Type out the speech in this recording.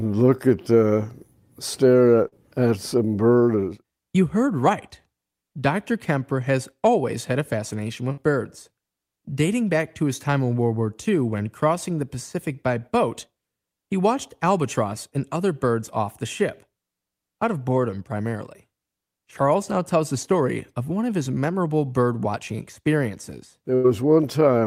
look at, uh, stare at at some birds. You heard right. Dr. Kemper has always had a fascination with birds. Dating back to his time in World War II when crossing the Pacific by boat, he watched albatross and other birds off the ship, out of boredom primarily. Charles now tells the story of one of his memorable bird watching experiences. There was one time